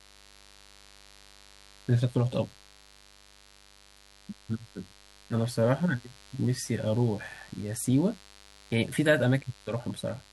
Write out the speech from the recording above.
نفسك تروح طب انا بصراحه نفسي اروح يا سيوه يعني في ثلاث اماكن نفسي اروحهم بصراحه